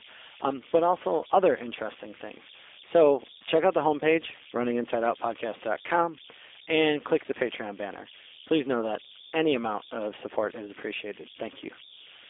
um, but also other interesting things. So check out the homepage, runninginsideoutpodcast.com, and click the Patreon banner. Please know that any amount of support is appreciated. Thank you.